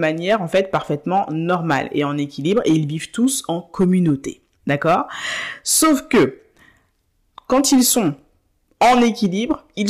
manière en fait parfaitement normale et en équilibre, et ils vivent tous en communauté, d'accord Sauf que quand ils sont en équilibre, ils